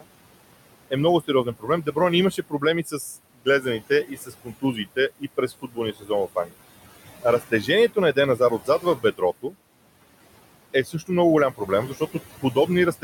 е много сериозен проблем. Дебройне имаше проблеми с глезените и с контузиите и през футболния сезон в Англия. Разтежението на Еден Азар отзад в бедрото е също много голям проблем, защото подобни разтежения